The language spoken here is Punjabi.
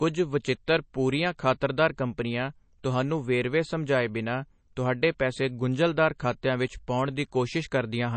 ਕੁੱਝ ਵਚਿੱਤਰ ਪੂੂਰੀਆਂ ਖ਼ਾਤਰਦਾਰ ਕੰਪਨੀਆਂ ਤੁਹਾਨੂੰ ਵੇਰਵੇ ਸਮਝਾਏ ਬਿਨਾਂ ਤੁਹਾਡੇ ਪੈਸੇ ਗੁੰਝਲਦਾਰ ਖਾਤਿਆਂ ਵਿੱਚ ਪਾਉਣ ਦੀ ਕੋਸ਼ਿਸ਼ ਕਰਦੀਆਂ